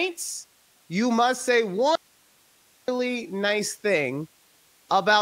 you must say one sincerely nice thing about